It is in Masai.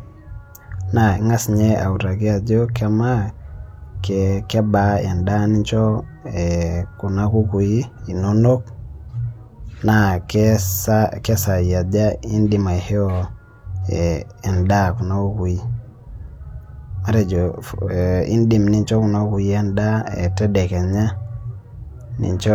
naa ing'as inye augaki ajo kemaa kebaa endaa nincho kuna kukui inonok, na kesai aja idim aishoo endaa kuna kukui. Matejo idim nincho kuna kukui endaa tedekenya,